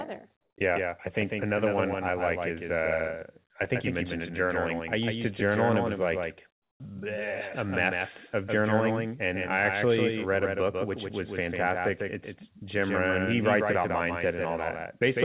together yeah i think another one i like is uh I think you mentioned it journaling. I used to journal and it was like bleh, a mess of journaling. And I actually read a book which was fantastic. It's Jim Rohn. He writes about mindset and all that. Basically,